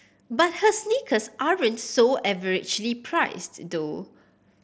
but her sneakers aren't so averagely priced though